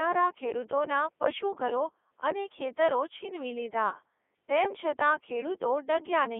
ભરનારા ખેડુતોના પશુઘરો અને ખેતરો છીનવી લીધા, તેમ છતાં ખેડુતો ડગ્યા